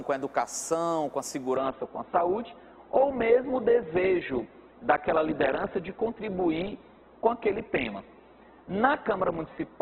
com a educação, com a segurança, com a saúde, ou mesmo o desejo daquela liderança de contribuir com aquele tema. Na Câmara